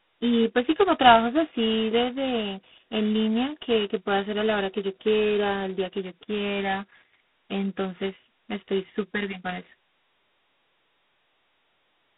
Y pues sí, como trabajos así de, de- en línea que, que pueda hacer a la hora que yo quiera, al día que yo quiera. Entonces estoy súper bien con eso.